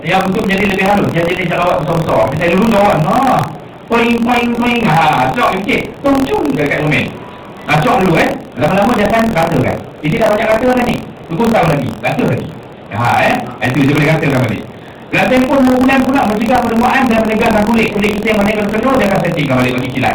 yang untuk menjadi lebih halus. Jangan jadi jerawat besar-besar. Kita dulu jerawat. No. Ha, poing, poing, poing. Ha, cok, okey. Tungcung ke kat rumit. Ha, cok dulu eh. Lama-lama dia akan rata kan. Ini dah banyak rata dah ni. Tukul tahun lagi. Rata lagi. Ha, eh. Ha, itu je boleh rata kan balik. Dan tempoh dua bulan pula mencegah permukaan dan menegangkan kulit. Kulit kita yang mana kalau kena, dia akan settingkan balik bagi kilat.